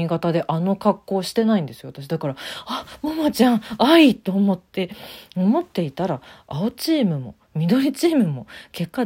型であの格好してないんですよ私だからあももちゃん愛と思って思っていたら青チームも緑チームも結果